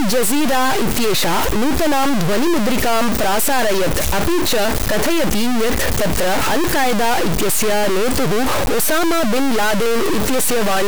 Al Jazeera इत्येषा नूतनां ध्वनिमुद्रिकां प्रासारयत् अपि च कथयति यत् तत्र अल्कायदा इत्यस्य नेतुः ओसामा बिन् लादेन् इत्यस्य वाणी